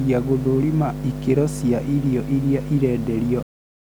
gũthũrima ikĩro cia irio irĩa irenderio